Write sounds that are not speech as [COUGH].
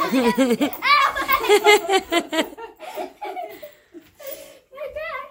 [LAUGHS]